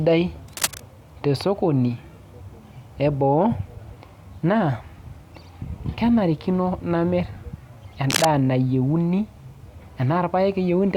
sidai tesokoni eboo naa kenarikino namirr endaa nayieuni tenaa ipayek eyiuni